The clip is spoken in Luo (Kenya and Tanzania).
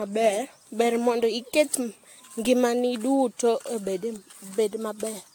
maber , ber mondo iket ngimani duto obed maber.